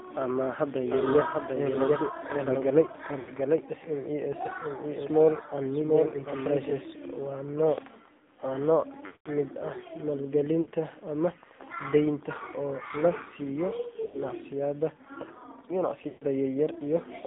Amaahda yar-yar ee loogu talagalay SMEs Small and Medium Enterprises waa nooc mid ah maalgelinta ama deynta oo la siiyo ganacsiyada yaryar iyo